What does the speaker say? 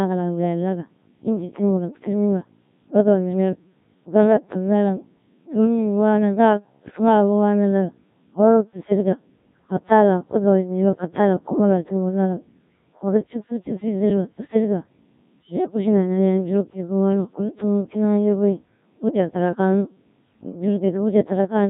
kalak ndayan laka enjii tiŋ walak tirŋeka lodoo nenee garat tun naran, durnun waanan, siŋaagin waanan laka, hor tusirka, kataalaa, kodoo nuyoo kataalaakomoloo tiŋgu naran hor tik su, cuk su zirka tusirka bee kuchinek nenek yak njurok tiigu waanan kurut tuŋun kiniŋan yokoyin, wujaa tandrakan njurtee, wujaa tandrakandaa